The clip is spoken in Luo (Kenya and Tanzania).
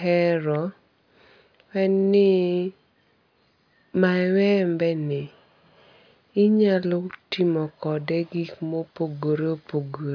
ahero en ni mawembe ni inyalo timo kode gik mopogore opogore.